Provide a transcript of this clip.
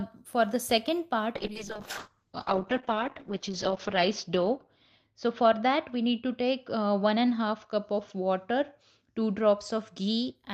for the second part it is of uh, outer part which is of rice dough so for that we need to take uh, one and a half cup of water two drops of ghee